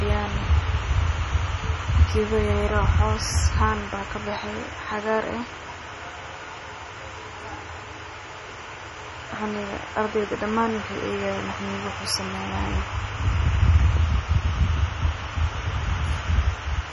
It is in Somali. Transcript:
faadiyan geedo yaryar oo caws aa kabaxe cagaar eeh waxan ardayda damaan wxayna kusmaynayan.